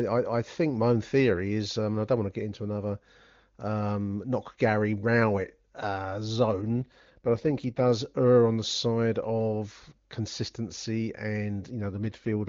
I, I, think my own theory is, um, I don't want to get into another um, knock Gary Rowett uh, zone, but I think he does err on the side of consistency and, you know, the midfielder,